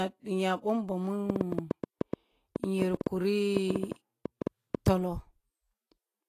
nya ɓom bamu iyar kuri tolo,